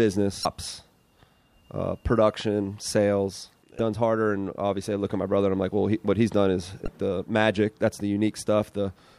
business, shops, uh, production, sales. done is harder, and obviously I look at my brother and I'm like, well, he, what he's done is like the magic. That's the unique stuff, the